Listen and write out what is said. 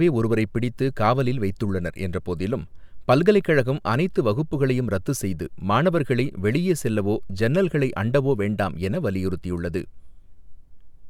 ஒருவரைப் பிடித்து காவலில் வைத்துள்ளனர் என்றபோதிலும், பல்கலைக்கழகம் அனைத்து வகுப்புகளையும் ரத்து செய்து மாணவர்களை வெளியே செல்லவோ ஜன்னல்களை அண்டவோ வேண்டாம் என வலியுறுத்தியுள்ளது.